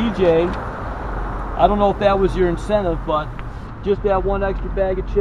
DJ, I don't know if that was your incentive, but just that one extra bag of